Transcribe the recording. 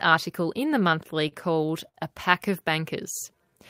article in the monthly called A Pack of Bankers.